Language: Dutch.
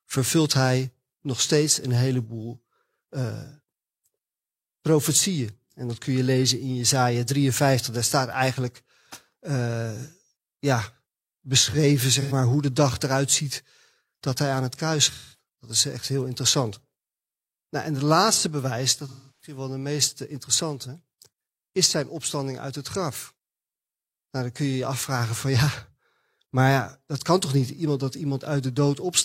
vervult hij nog steeds een heleboel uh, profetieën. En dat kun je lezen in Jezaja 53. Daar staat eigenlijk eh, ja, beschreven, zeg maar, hoe de dag eruit ziet dat hij aan het kruis Dat is echt heel interessant. Nou, en het laatste bewijs, dat wel de meest interessante, is zijn opstanding uit het graf. Nou, dan kun je je afvragen van ja, maar ja, dat kan toch niet iemand dat iemand uit de dood